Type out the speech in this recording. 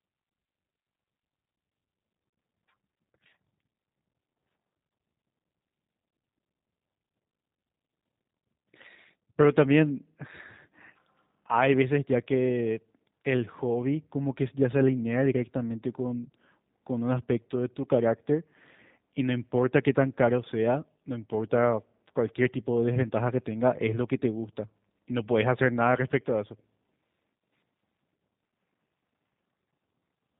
Pero también hay veces ya que el hobby como que ya se alinea directamente con, con un aspecto de tu carácter y no importa qué tan caro sea, no importa cualquier tipo de desventaja que tenga, es lo que te gusta y no puedes hacer nada respecto a eso.